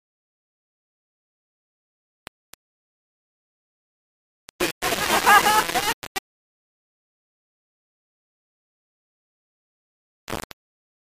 again for our children and for us.